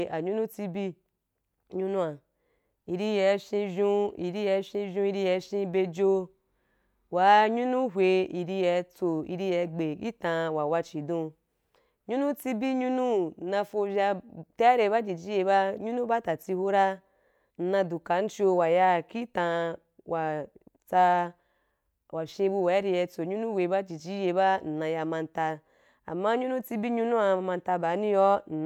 anyunu tsibi nyunua i ri ya fyen vyon i ri ya fyen vyon i ri ya fyen abe jo wa nyunu hweh i ri ya tso i ri ya gba i tan wa wa chidon nyunu tsibi nyunu nna o vya tea ra ba i jiji a ye ba anyunu batati hora nna du kam a cho wa ya ki tam wa tsaa wa fyen bu wa ya ki tam wa tsaa wa fyen bu wa i ya ri tso nyunu hweh ji ji ye ba ndi ya manta ama nyunu tsibi nyunu manta bani i yo nna